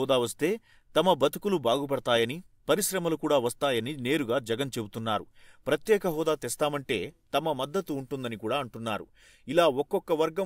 హోదా వస్తే తమ బతుకులు బాగుపడతాయని పరిశ్రమలు కూడా వస్తాయని నేరుగా జగన్ చెబుతున్నారు ప్రత్యేక హోదా తెస్తామంటే తమ మద్దతు ఉంటుందని కూడా అంటున్నారు ఇలా ఒక్కొక్క వర్గం